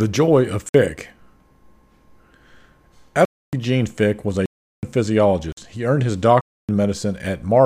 The Joy of Fick. Adolf Eugene Fick was a physiologist. He earned his doctorate in medicine at